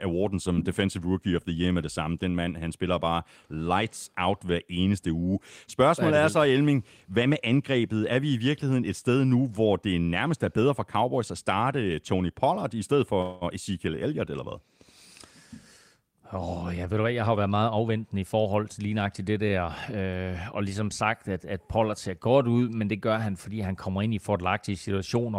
awarden som Defensive Rookie of the Year med det samme. Den mand, han spiller bare lights out hver eneste uge. Spørgsmålet er, er så, Elming, hvad med angrebet? Er vi i virkeligheden et sted nu, hvor det nærmest er bedre for Cowboys at starte Tony Pollard i stedet stedet for Ezekiel Elliott, eller hvad? Åh oh, ja, ved du hvad, jeg har jo været meget afventende i forhold til lige nøjagtigt det der, øh, og ligesom sagt, at, at Pollard ser godt ud, men det gør han, fordi han kommer ind i fortlagtige situationer,